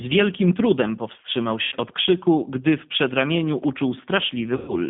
wielkim trudem powstrzymał od krzyku, gdy w przedramieniu uczuł straszliwy ból."